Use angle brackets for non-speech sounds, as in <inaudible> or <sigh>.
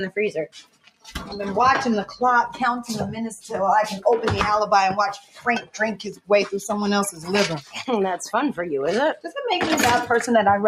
the freezer. I've been watching the clock, counting the minutes till I can open the alibi and watch Frank drink his way through someone else's liver. <laughs> That's fun for you, is it? Does it make me a bad person that I'd